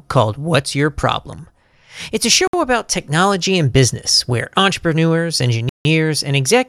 called What's Your Problem? It's a show about technology and business where entrepreneurs, engineers, and